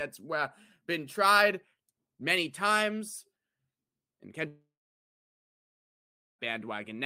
that's uh, been tried many times. And Kendrick bandwagon